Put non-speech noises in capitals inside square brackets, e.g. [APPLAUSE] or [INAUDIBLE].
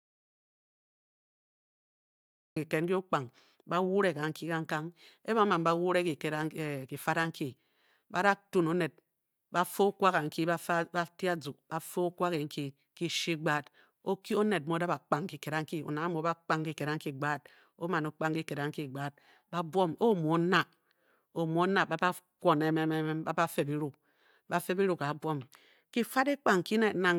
kiked nki o-kpang, ba wure gamki kankang, e-ba man ba wure kiked [HESITATION] ki fad anki ba da tun oned ba fe okwa ke nki, ba ti azu ba fe okwa ke nki kishi gbad, o-kye oned mu o-da ba kpang kiked anki, oned a mu o-ba kpang kiked anki gbad, o-man o-kpang kiked anki gbad, ba buom a-a omo o-na, omu o-na, ba na kwon [HESITATION] ba ba fe bini, bafe biru ke abuom ki fad ekpang nki ne nang